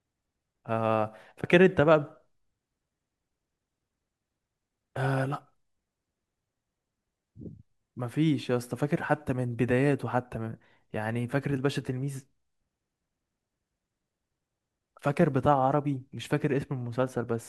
آه فاكر أنت بقى آه لا مفيش يا اسطى فاكر حتى من بداياته حتى من يعني فاكر الباشا تلميذ فاكر بتاع عربي مش فاكر اسم المسلسل بس